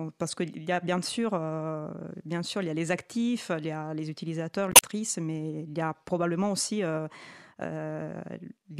Parce qu'il y a bien sûr, bien sûr, il y a les actifs, il y a les utilisateurs, utilisatrices, mais il y a probablement aussi euh,